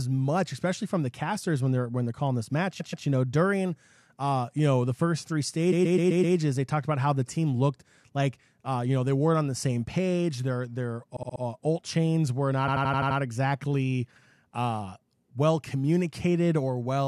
much, especially from the casters when they're when they're calling this match. You know, during uh, you know the first three stages, they talked about how the team looked like uh, you know they weren't on the same page. Their their uh, ult chains were not exactly uh, well communicated or well